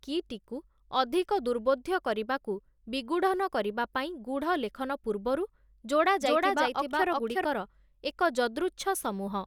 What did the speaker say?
ଟିକୁ ଅଧିକ ଦୁର୍ବୋଧ୍ୟ କରିବାକୁ ବିଗୂଢ଼ନ କରିବା ପାଇଁ ଗୂଢ଼ଲେଖନ ପୂର୍ବରୁ ଯୋଡ଼ା ଯାଇଥିବା ଅକ୍ଷରଗୁଡ଼ିକର ଏକ ଯଦୃଚ୍ଛ ସମୂହ